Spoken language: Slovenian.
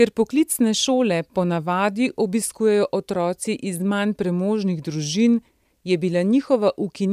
Ker poklicne šole ponavadi obiskujejo otroci iz manj premožnih družin, je bila njihova